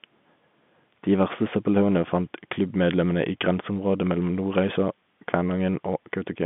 De verste søppelhaugene fant klubbmedlemmene i grenseområdet mellom Nordreisa, Kvænangen og Kautokeino.